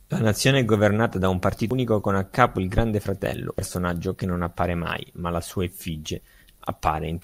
La nazione è governata da un partito unico con a capo Il Grande Fratello, personaggio che non appare mai, ma la sua effige appare in